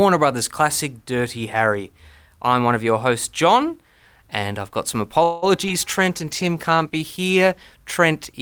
Warner Brothers classic Dirty Harry. I'm one of your hosts, John, and I've got some apologies. Trent and Tim can't be here. Trent